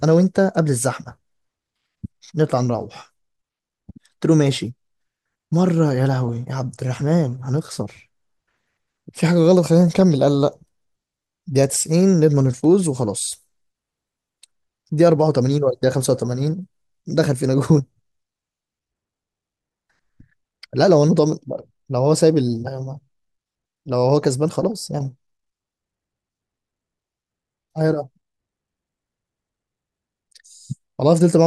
أنا وأنت قبل الزحمة نطلع نروح قلت له ماشي مرة يا لهوي يا عبد الرحمن هنخسر في حاجة غلط خلينا نكمل قال لا دقيقة 90 نضمن الفوز وخلاص دقيقة 84 ولا دقيقة 85 دخل فينا جون لا لو انا ضامن لو هو سايب ال... لو هو كسبان خلاص يعني حيرة والله فضلت معاهم